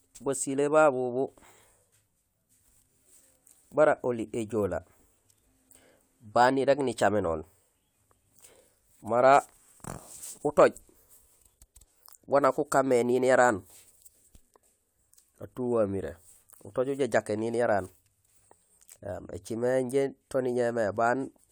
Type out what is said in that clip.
basilé babu ubu bara oli éjoolee, ban irég nicaménool. Mara utooj wan nak ukan mé éniin yara aan atuhee amiré, utooj ujajaak iniin yara aan écimé injé to niñé mé baan